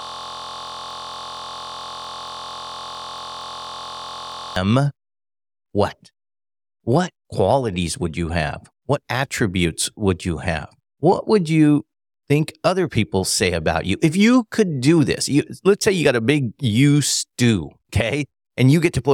am what? What qualities would you have? What attributes would you have? What would you think other people say about you? If you could do this, you, let's say you got a big you stew, okay? and you get to put